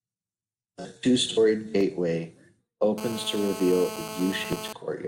A two-storeyed gateway opens to reveal a U-shaped courtyard.